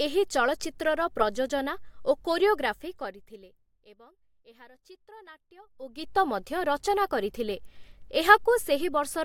ଏହି ଚଳଚ୍ଚିତ୍ରର ପ୍ରଯୋଜନା ଓ କୋରିଓଗ୍ରାଫି କରିଥିଲେ ଏବଂ ଏହାର ଚିତ୍ରନାଟ୍ୟ ଓ ଗୀତ ମଧ୍ୟ ରଚନା କରିଥିଲେ, ଏହାକୁ ସେହିବର୍ଷର